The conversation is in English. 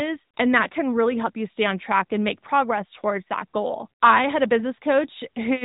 and that can really help you stay on track and make progress towards that goal. I had a business coach who